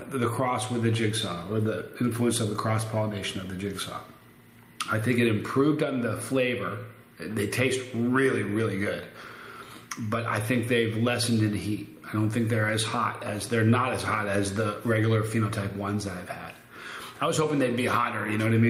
the cross with the jigsaw, or the influence of the cross pollination of the jigsaw. I think it improved on the flavor. They taste really, really good. But I think they've lessened in heat. I don't think they're as hot as, they're not as hot as the regular phenotype ones that I've had. I was hoping they'd be hotter, you know what I